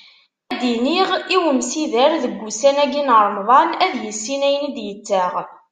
d-iniɣ i umsider deg ussan-agi n Remḍan, ad yissin ayen i d-yettaɣ.